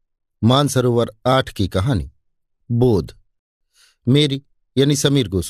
मानसरोवर आठ की कहानी बोध मेरी यानी समीर